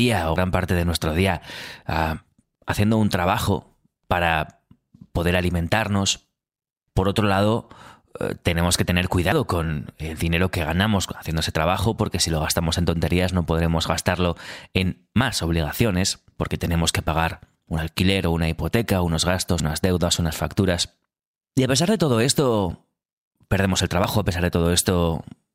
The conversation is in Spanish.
día o gran parte de nuestro día ah, haciendo un trabajo para poder alimentarnos. Por otro lado, eh, tenemos que tener cuidado con el dinero que ganamos haciendo ese trabajo, porque si lo gastamos en tonterías no podremos gastarlo en más obligaciones, porque tenemos que pagar un alquiler o una hipoteca, unos gastos, unas deudas, unas facturas. Y a pesar de todo esto, perdemos el trabajo, a pesar de todo esto,